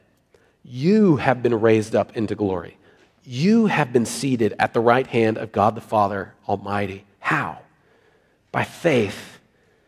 You have been raised up into glory. You have been seated at the right hand of God the Father Almighty. How? By faith,